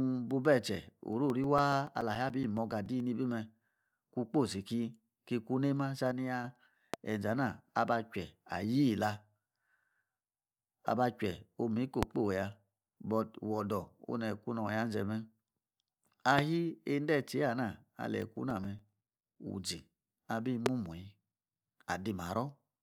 bu bi etse orori waa alaha bi moga adii ni bii me kon kposi ki-ku neima. Enze ana aba-chuwe ayietah, aba-chuwe ayiko-kpoi ya but wodor oni ni kuna yanze mme Ahii, yende etsei ana alikuname uzi abi mumuii adi maror.